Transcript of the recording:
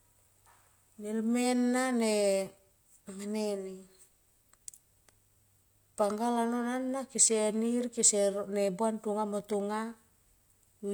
Nelme na ne mene ni pangal anon ana ke se nir kese nebuan tonga